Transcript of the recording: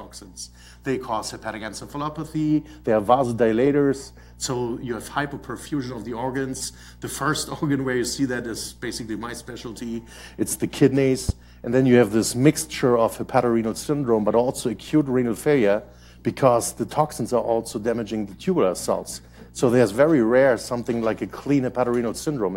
toxins. They cause hepatic encephalopathy, they are vasodilators, so you have hyperperfusion of the organs. The first organ where you see that is basically my specialty, it's the kidneys. And then you have this mixture of hepatorenal syndrome, but also acute renal failure because the toxins are also damaging the tubular cells. So there's very rare something like a clean hepatorenal syndrome.